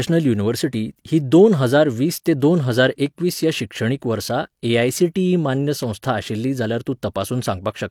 Professional university ही दोन हजार वीस ते दोन हजाार एकवीस ह्या शिक्षणीक वर्सा एआयसीटीई मान्य संस्था आशिल्ली जाल्यार तूं तपासून सांगपाक शकता?